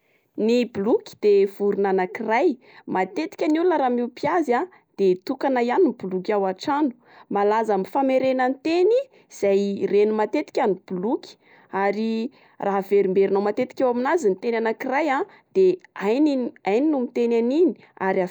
Ny boloky de vorona anak'iray, matetika ny olona raha mihopy azy a de tokana ihany ny boloky ao atrano. Malaza amin'ny famerenan-teny izay reny matetika ny boloky ary raha averimberinao matetika eo amin'azy ny teny anak'iray a de hainy iny- hainy no miteny an'iny ary